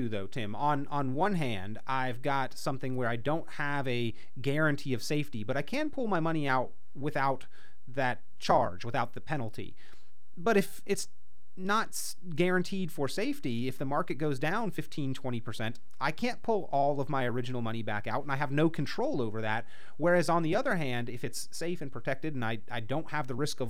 though, Tim, on, on one hand, I've got something where I don't have a guarantee of safety, but I can pull my money out without that charge, without the penalty. But if it's not guaranteed for safety. If the market goes down 15, 20%, I can't pull all of my original money back out and I have no control over that. Whereas on the other hand, if it's safe and protected and I, I don't have the risk of